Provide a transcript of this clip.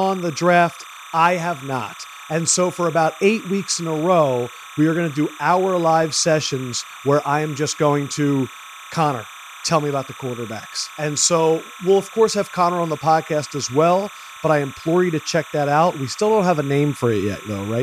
on the draft. I have not. And so for about eight weeks in a row, we are going to do our live sessions where I am just going to Connor, tell me about the quarterbacks. And so we'll, of course, have Connor on the podcast as well, but I implore you to check that out. We still don't have a name for it yet, though, right,